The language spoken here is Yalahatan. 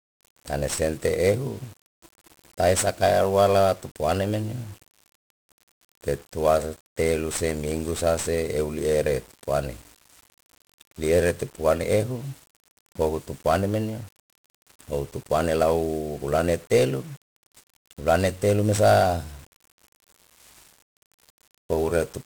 tane sente ehu tae saka euwala tupuane menio petua se telu se minggu sa se euliere tupuane liere tupuane ehu hohu tupuane menio, ou tupuane lau hulane telu, hulane telu mesa houre